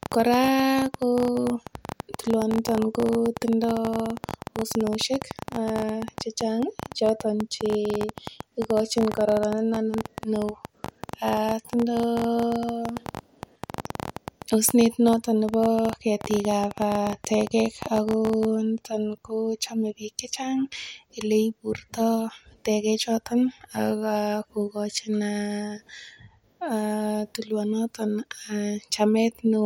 Kora ko tulwoniton kotindo asnoshek che chang choton che igochin kororonindo neo. Kora tindo osnet neo nebo ketikab tegek ago niton ko chame biikche chang ele iburtoi tegechoto ak kogochin tulwonoto chametneo.